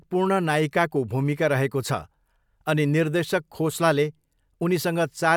नायिकाको भूमिका रहेको छ अनि निर्देशक खोस्लाले उनीसँग